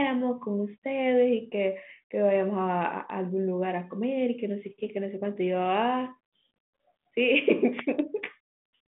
con ustedes y que, que vayamos a, a algún lugar a comer y que no sé qué, que no sé cuánto. Y yo, ah, sí, sí.